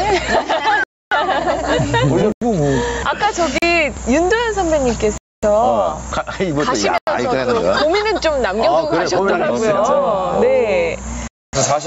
네. 뭐, 뭐. 아까 저기 윤도현 선배님께서 어, 가, 아, 시면서도 그 고민은 좀 남겨두고 아, 그래, 가셨더라고요. 네. 사실